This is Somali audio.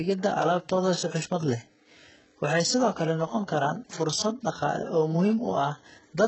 bandhigida alaabtooda si xushmad leh. Waxay sidoo kale noqon kartaa fursad dhaqaale oo muhiim u ah